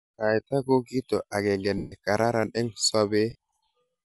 Kaita ko kito akenge kararan eng sobee.